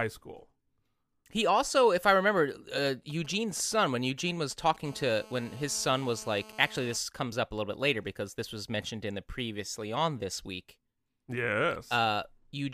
school. He also, if I remember, uh, Eugene's son, when Eugene was talking to, when his son was like, actually, this comes up a little bit later because this was mentioned in the previously on this week. Yes. Uh,